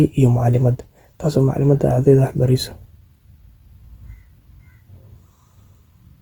iyo macalimad taas oo macalimada waxbareyso ardeyda.